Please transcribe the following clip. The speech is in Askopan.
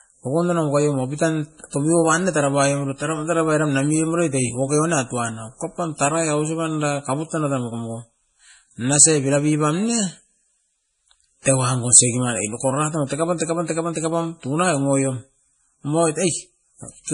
okonona mokoiim opitan tumuio ban'ne tera baim urut teraba teraba oiram nanii beauroit tei okoi ounat tua nou kopam tarai ausip panda kavut enan a mokomoko nasei bira bibam ne, ewa hango segimar e boko borato teka pan, teka pan, teka pan, teka pam tunai omoio. Moit ei